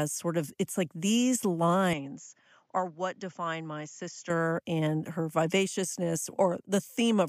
sort of, it's like these lines are what define my sister and her vivaciousness or the theme of